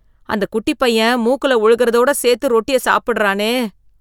அந்த குட்டிப் பையன், மூக்குல ஒழுகறதோட சேத்து ரொட்டிய சாப்புடுறானே...